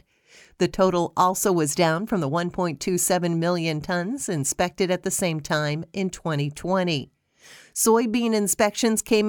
The total also was down from the 1.27 million tons inspected at the same time in 2020. Soybean inspections came